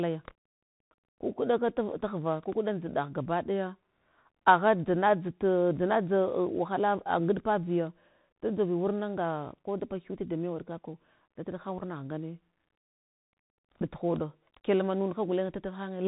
kukɗakat ta ghva kukɗa ndziɗagh gabaɗaya, agha dzana dza wahala ngaɗpa vuya, da dzovi wurna anga ko da pahiyuti da mewaɗkako tatɗa han wurnagh ngane dat hoɗa kyalma nu nuha gulenye tat ɗa hanye